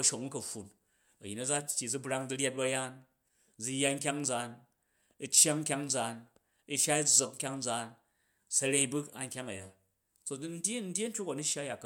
ba̱shong u ka̱pffun, anyi nu a za tyyi zu brang zu ryyat bu̱ ba̱yaan, u yya nkyang nzaar u̱ cyang nkyang nzaan, u̱ shai zzak nkyang nzaan, sarai bu̱ ankyang a ya, so za, n dyyi a̱ntyok u a nu shya ya